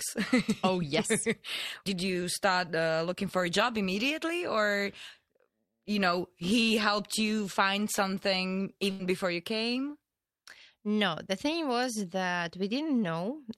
oh yes. Did you start uh, looking for a job immediately, or you know he helped you find something even before you came? No, the thing was that we didn't know